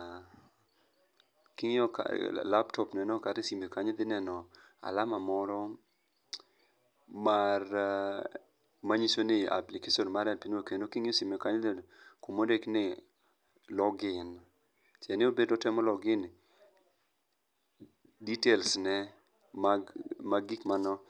king'iyo laptopneno kata e sime kanyo idhineno alama moro manyiso ni application mare kendo king'iyo sime kanyo tidhineno Kumondikni login tiende ni obe otemo login details ne mag